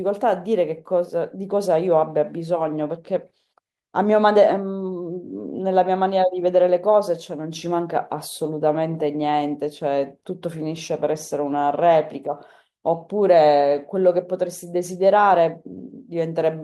difficoltà a dire che cosa, di cosa io abbia bisogno, perché a mio made- ehm, nella mia maniera di vedere le cose, cioè, non ci manca assolutamente niente, cioè, tutto finisce per essere una replica. Oppure quello che potresti desiderare mh, diventerebbe